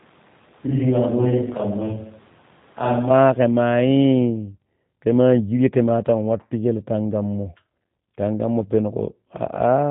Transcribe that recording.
peniji an kuuni ka moi. Amma kamaii kama an anjiri kama tan wattu shele tangammo, tangai penko